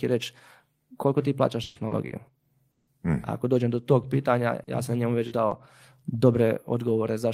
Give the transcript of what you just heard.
i reći koliko ti plaćaš tehnologiju? Hmm. Ako dođem do tog pitanja, ja sam njemu već dao dobre odgovore zašto